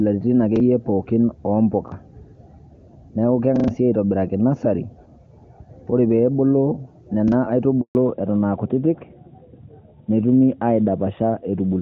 onkabilaritin akeyie pookin oompuka. neeku kengasi aitobiraki nursery ore pee ebulu nena aitubulu, eton aakutitik, netumi aidapasha,